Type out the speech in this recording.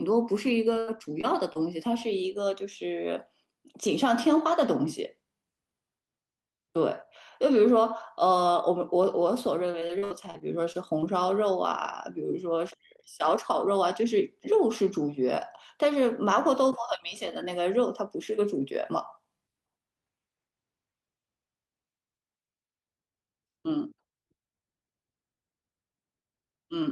多不是一个主要的东西，它是一个就是锦上添花的东西。就比如说，呃，我们我我所认为的肉菜，比如说是红烧肉啊，比如说是小炒肉啊，就是肉是主角。但是麻婆豆腐很明显的那个肉，它不是个主角嘛。嗯嗯